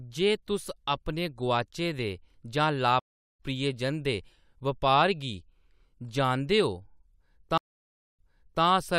जे तुस अपने गोआचे दे जां लापता प्रियजन दे बपार गी जानदे ओ, तां